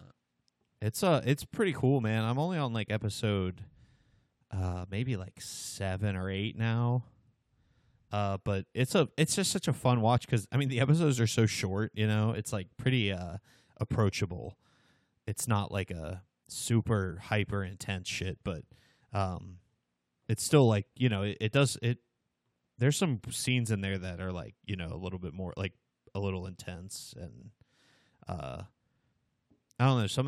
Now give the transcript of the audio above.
that. It's uh it's pretty cool, man. I'm only on like episode uh maybe like 7 or 8 now. Uh but it's a it's just such a fun watch cuz I mean the episodes are so short, you know. It's like pretty uh approachable. It's not like a super hyper intense shit, but um it's still like, you know, it, it does it there's some scenes in there that are like, you know, a little bit more like a little intense and uh I don't know. Some